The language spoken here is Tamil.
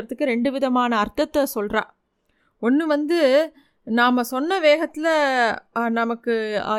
ரெண்டு விதமான அர்த்தத்தை சொல்கிறா ஒன்று வந்து நாம் சொன்ன வேகத்தில் நமக்கு